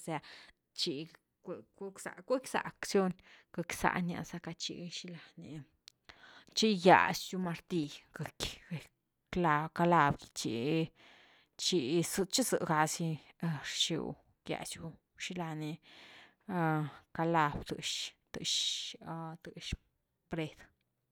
sea chi, cuëcky-cuëcky zack siuni gëckzani ah chi zilani chi gygiasiu matill gëcki calav-calav gy chi ze, zega si rxiu gigiasiu xini lani calav tex-tex bred.